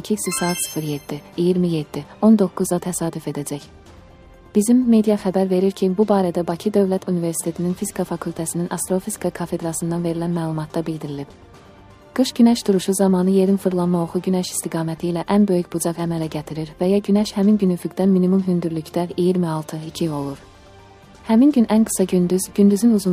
saat 07, 27, 19-a təsadüf edəcək. Bizim media xəbər verir ki, bu barədə Bakı Dövlət Universitetinin Fizika Fakültəsinin Astrofizika kafedrasından verilən məlumatda bildirilib. Qış günəş duruşu zamanı yerin fırlanma oxu günəş istiqaməti ilə ən böyük bucaq əmələ gətirir və ya günəş həmin gün üfüqdən minimum hündürlükdə 26-2 olur. Həmin gün ən qısa gündüz, gündüzün